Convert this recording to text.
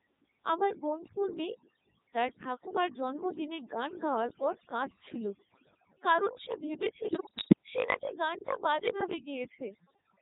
আমার বন্ধুর মেয়ে তার ঠাকুমার জন্মদিনে গান গাওয়ার পর কাঁদছিল কারণ সে ভেবেছিল সে নাকি গানটা বাজেভাবে গেয়েছে।